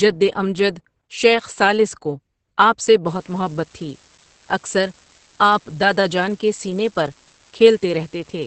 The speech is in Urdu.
جدامجد شیخ ثالث کو آپ سے بہت محبت تھی اکثر آپ دادا جان کے سینے پر کھیلتے رہتے تھے ۔